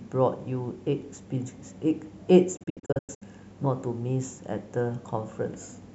brought you eight speeches eight eight speakers not to miss at the conference